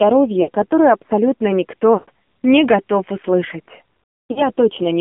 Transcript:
здоровье, которую абсолютно никто не готов услышать. точно не